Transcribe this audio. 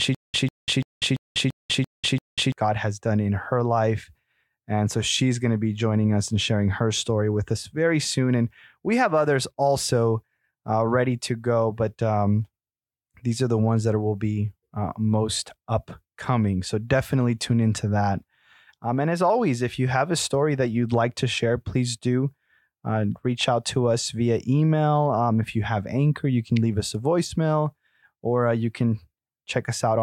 God has done in her life. And so she's going to be joining us and sharing her story with us very soon. And we have others also uh, ready to go, but um, these are the ones that will be uh, most up coming. So definitely tune into that. Um, and as always, if you have a story that you'd like to share, please do uh, reach out to us via email. Um, if you have Anchor, you can leave us a voicemail or uh, you can check us out